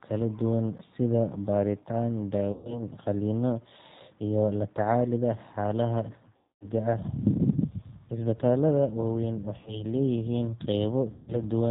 kala duwan sida baaritaan, daaweyn, qalliino iyo la tacaalidda xaaladaha degdegga ah. Isbitaallada waaweyn waxay leeyihiin qaybo duwan